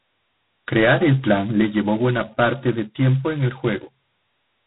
Crear el plan le llevo buena parte de tiempo en el juego.